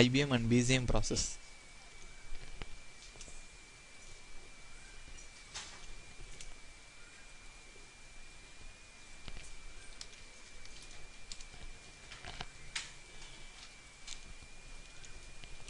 IBM and BZM process.